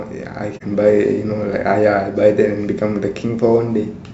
I can buy you know like ah ya buy then become the king for one day